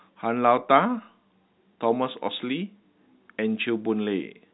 Han Lao Da Thomas Oxley and Chew Boon Lay